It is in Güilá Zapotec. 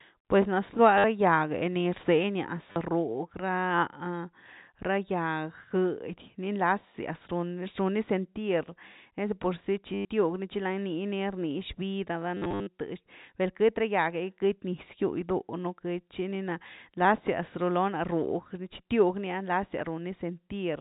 Pues na zlua ra gyag’e ni rzenias rug, ra – ra gyag gëdy, ni nlazyas run ni run ni sentir pur sy tchi tiug ni tchi lani ni rnix vida danuun, vel queity ra gyag’e gy queity niz giu giduunu, queity, tchi ni na nlasias ruloo na rug ni tchi tiug ni ah nlasias runi sentír,